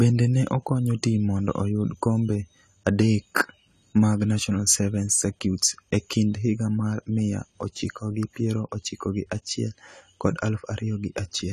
Bende ne okonyo tim mondo oyud kombe adek mag National Sevens Circuit e kind higa mar miya ochiko gi piero ochiko gi achiel kod aluf ariyo gi achiel.